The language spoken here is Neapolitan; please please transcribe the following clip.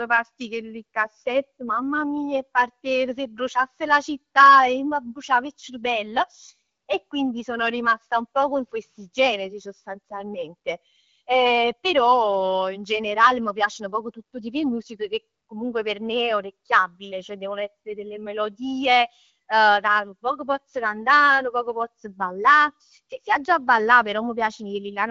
partì chelli cassett, mamma mij. E partev "Se bruciasse la città" e ij m'abbruciav 'e cerevell. E quindi sono rimasta un pò con questi generi sostanzialmente. E però in generale m' piac nu poc tutto 'o tipo 'e musica che comunque per me è orecchiabile. Ceh devono essere delle melodie, ca nu poc pozz cantà, ca nu poc pozz ballà. Se aggia ballà però m' piaceno chellillà nu